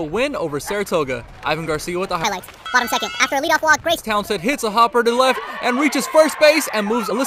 win over Saratoga. Ivan Garcia with the highlights. Bottom second. After a leadoff walk, Grace Townsend hits a hopper to left and reaches first base and moves Alyssa